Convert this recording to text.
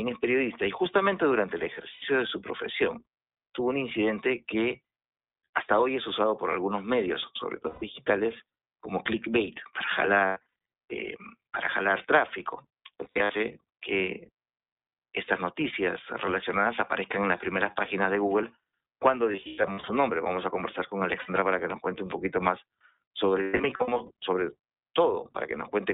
es periodista y justamente durante el ejercicio de su profesión tuvo un incidente que hasta hoy es usado por algunos medios, sobre todo digitales, como clickbait para jalar, eh, para jalar tráfico, lo que hace que estas noticias relacionadas aparezcan en las primeras páginas de Google cuando digitamos su nombre. Vamos a conversar con Alejandra para que nos cuente un poquito más sobre el tema y cómo, sobre todo, para que nos cuente